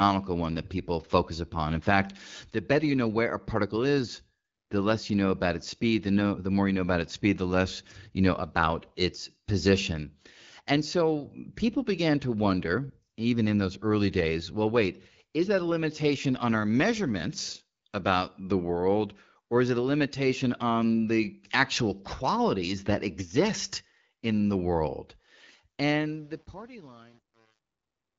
canonical one that people focus upon. In fact, the better you know where a particle is, the less you know about its speed, the, the more you know about its speed, the less you know about its position. And so people began to wonder, even in those early days, well, wait, is that a limitation on our measurements about the world, or is it a limitation on the actual qualities that exist in the world? And the party line for, for many